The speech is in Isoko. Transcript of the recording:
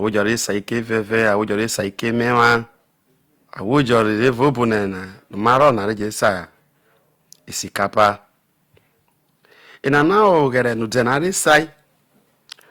ahwo je re ser ikeveve ahwojo re sei ikeme enwa ahwo jo no marro obome na are sei isulapo ena ha oghere ede no a su